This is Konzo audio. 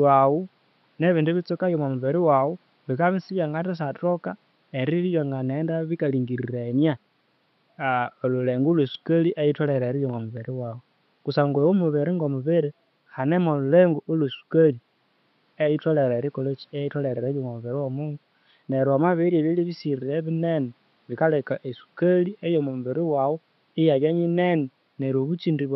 bwaghu nebindi bitsweak bya'mubiri waghu bikabya isbyangathasythoka eribya ibyangnaghenda bikalingirirania olululengo olwa sukali eyitholhere eribya omwa mubiri waghu kusangwa iwo omubiri ngo mubiri hane mwo lulengo olwa sukali eyitholere erikolhaki eribya omwa mubiri waghu. Neryo wamabirirya esukli nyinene nery obuchindi